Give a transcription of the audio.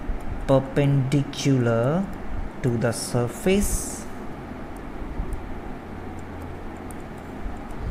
perpendicular to the surface